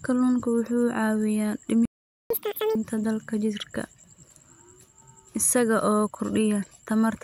Kalluunku waxa uu caawiyaa dhimista saamaynta daalka jidhka isaga oo kordhiya tamarta